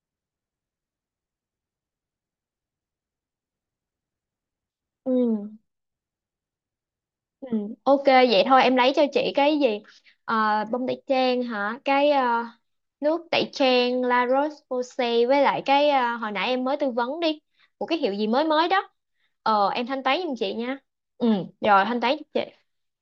ừ ừ ok vậy thôi em lấy cho chị cái gì ờ bông tẩy trang hả cái ờ, nước tẩy trang La Roche-Posay với lại cái ờ, hồi nãy em mới tư vấn đi của cái hiệu gì mới mới đó ờ em thanh toán giùm chị nha ừ rồi thanh toán cho chị